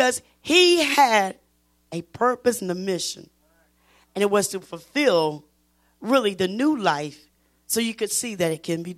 Because he had a purpose and a mission. And it was to fulfill really the new life so you could see that it can be